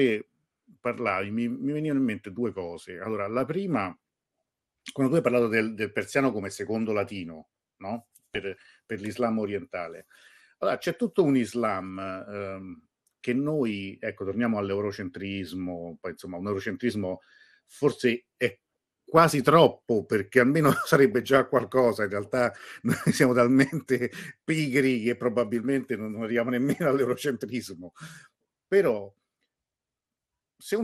parlavi mi, mi venivano in mente due cose. Allora, la prima, quando tu hai parlato del, del persiano come secondo latino, no? per, per, l'Islam orientale, allora c'è tutto un Islam. Ehm, che noi, ecco, torniamo all'eurocentrismo, poi insomma un eurocentrismo forse è quasi troppo, perché almeno sarebbe già qualcosa. In realtà noi siamo talmente pigri che probabilmente non arriviamo nemmeno all'eurocentrismo. Però se